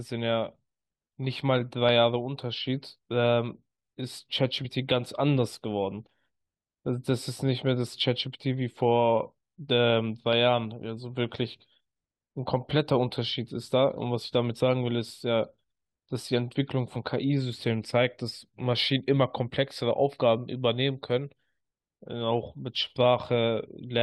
das sind ja nicht mal drei Jahre Unterschied, ähm, ist ChatGPT ganz anders geworden. Also das ist nicht mehr das ChatGPT wie vor ähm, drei Jahren. Also wirklich ein kompletter Unterschied ist da. Und was ich damit sagen will, ist ja, dass die Entwicklung von KI-Systemen zeigt, dass Maschinen immer komplexere Aufgaben übernehmen können äh, auch mit Sprache lernen